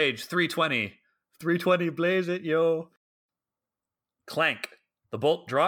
page 320. 320, blaze it, yo. Clank. The bolt dropped